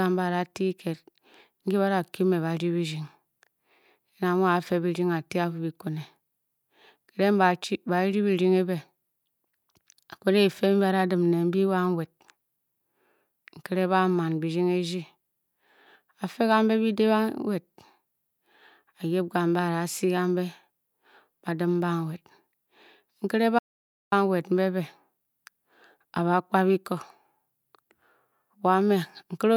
gambe, a- da te kiked nki ba da kwu mě, ba rdi birding na a-a-mu-afe birding a-te a-fuu, byi kune, kirenge be-a rding birding e-bě, a- kpedeng e- fe mbi ba- da dim ne mbyi banwed, ke ba- a man birding e-rdi. a-fe gambe bidě nwed, a-yip gambe a-da sii kambe ba dim banwed, nkere ba- banwed mbě bě, a- ba kpa biko, wa me, nkere